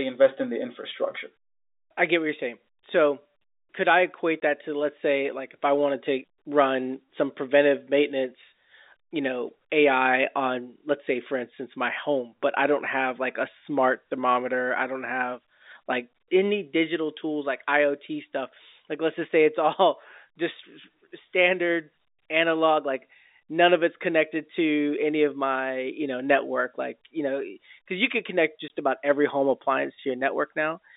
invest in the infrastructure. I get what you're saying. So could I equate that to, let's say, like if I want to take run some preventive maintenance you know ai on let's say for instance my home but i don't have like a smart thermometer i don't have like any digital tools like iot stuff like let's just say it's all just standard analog like none of it's connected to any of my you know network like you know because you can connect just about every home appliance to your network now